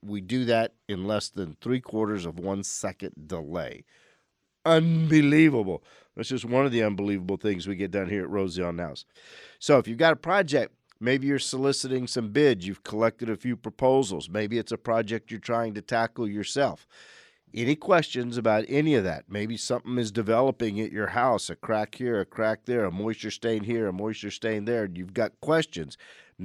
we do that in less than three quarters of one second delay unbelievable. That's just one of the unbelievable things we get done here at Rosie on House. So if you've got a project, maybe you're soliciting some bids, you've collected a few proposals, maybe it's a project you're trying to tackle yourself. Any questions about any of that? Maybe something is developing at your house, a crack here, a crack there, a moisture stain here, a moisture stain there, and you've got questions.